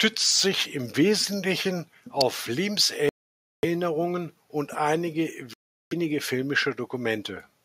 stützt sich im Wesentlichen auf Lebenserinnerungen und einige wenige filmische Dokumente.